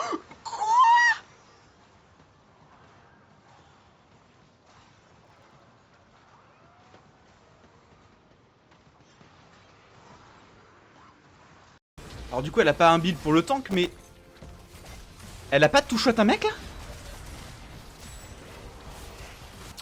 Alors du coup elle a pas un build pour le tank mais... Elle a pas de à un mec là